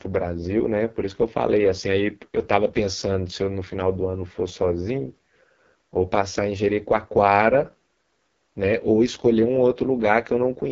para o Brasil, né? Por isso que eu falei assim, aí eu estava pensando se eu no final do ano for sozinho Ou passar em Jericoacoara, né? Ou escolher um outro lugar que eu não